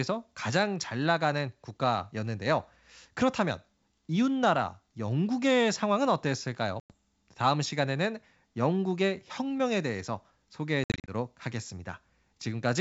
가장 잘 나가는 국가였는데요. 그렇다면 이웃나라 영국의 상황은 어땠을까요? 다음 시간에는 영국의 혁명에 대해서 소개해 드리도록 하겠습니다. 지금까지